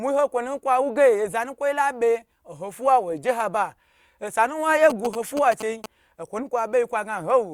yi kwonu kwa wu ge zanu kwoyila be oho fuwa woi je haba. Osa na waye gu ho fiwa chei okwo nu kwa be kwa ge how